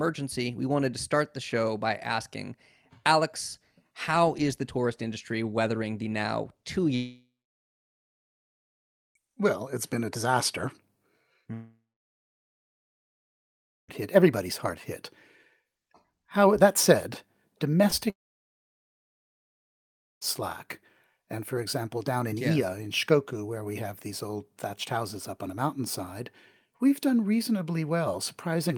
emergency, we wanted to start the show by asking Alex, how is the tourist industry weathering the now two year well, it's been a disaster. hit. Everybody's hard hit. How that said, domestic slack. And for example, down in yeah. Iya, in Shikoku, where we have these old thatched houses up on a mountainside, we've done reasonably well, surprisingly